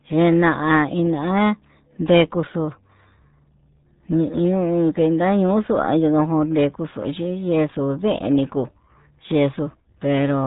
yena iná ndekuxo ñoo kuenta ñoxua ndojón ndekoxo kuii, yexu ndeniku yexo pero